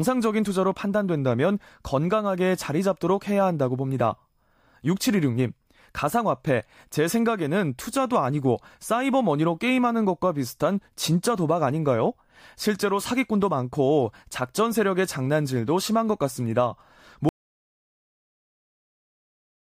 정상적인 투자로 판단된다면 건강하게 자리 잡도록 해야 한다고 봅니다. 6716님, 가상화폐, 제 생각에는 투자도 아니고 사이버 머니로 게임하는 것과 비슷한 진짜 도박 아닌가요? 실제로 사기꾼도 많고 작전 세력의 장난질도 심한 것 같습니다.